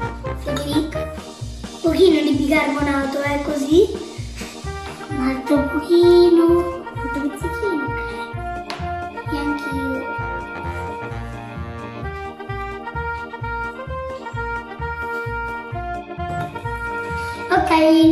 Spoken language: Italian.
Federico, un pochino di bicarbonato, è eh, così. Alto un pochino, un pizzichino, ok? E anche Ok,